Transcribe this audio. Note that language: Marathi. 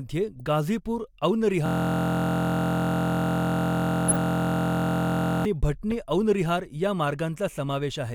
यामध्ये गाझीपूर औनरिहार आणि भटनी औनरिहार या मार्गांचा समावेश आहे.